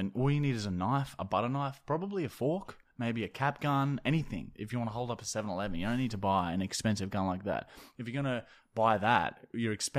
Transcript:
all you need is a knife, a butter knife, probably a fork maybe a cap gun, anything. If you want to hold up a 7-Eleven, you don't need to buy an expensive gun like that. If you're gonna buy that, your